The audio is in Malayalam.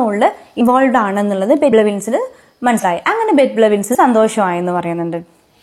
ഇൻവോൾവ് ആണെന്നുള്ളത് ബ്ലവിൻസിന് മനസ്സിലായി അങ്ങനെ ബെഡ് ബ്ലവിൻസിന് സന്തോഷമായി എന്ന് പറയുന്നുണ്ട്